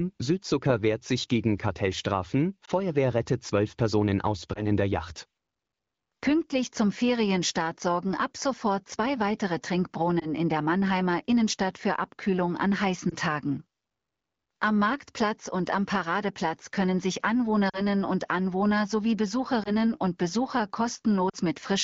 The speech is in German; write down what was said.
Südzucker wehrt sich gegen Kartellstrafen, Feuerwehr rettet zwölf Personen aus brennender Yacht. Pünktlich zum Ferienstart sorgen ab sofort zwei weitere Trinkbrunnen in der Mannheimer Innenstadt für Abkühlung an heißen Tagen. Am Marktplatz und am Paradeplatz können sich Anwohnerinnen und Anwohner sowie Besucherinnen und Besucher kostenlos mit frischem